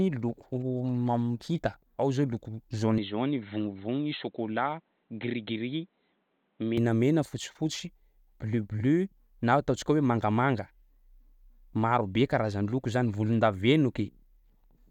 loko ma- hita: ao zao loko jauny jauny, vognivogny, chocolat, gris gris, menamena, fotsifotsy, bleu bleu na ataontsika hoe mangamanga. Marobe karazany loko zany, volondavenoky.